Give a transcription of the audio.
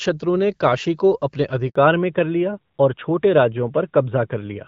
ने काशी को अपने अधिकार में कर लिया और छोटे राज्यों पर कब्जा कर लिया।